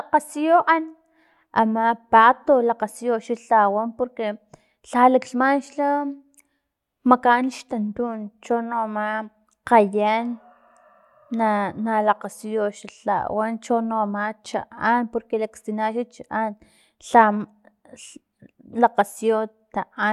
lakgasiyu an ama pato lakgasiyu xa tlawan porque lha laklhman xla makaan xtantun cho no ama kgayan na- na lakgasiyu xa tlawan chono ama chaan porque laksina xa chaan lha- l lakgasiyo taan